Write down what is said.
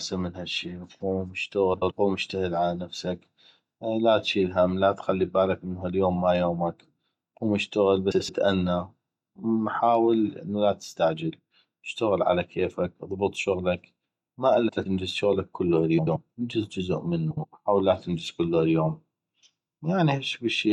احسن من هالشي قوم اشتغل قوم اجتهد على نفسك لا تشيل هم لا تخلي ببالك انو هاليوم ما يومك قوم اشتغل بس تأنى حاول انو ما تستعجل اشتغل على كيفك اضبط شغلك ما الا تنجز شغلك كلو هليوم انجز جزء منو حاول لا تنجز كلو هليوم يعني هشكل شي